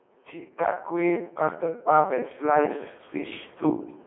Chi Kak Kuih Custard Puff and Sliced Fish Soup